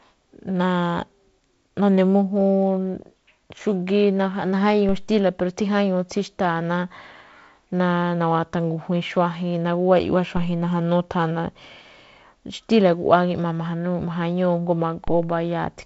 nune̱ mújúún xúgíí najáñuu xtíla̱, pero tsíjáñuu tsí xtáa ná, nata̱wa̱ngujui̱i̱n xuajen, naguwá iꞌwá xuajen najanúú thana. Xtíla̱ guꞌwáá gíꞌmaa mújúún, aa ma̱ja̱ñúu jngó ma̱goo mbayáa̱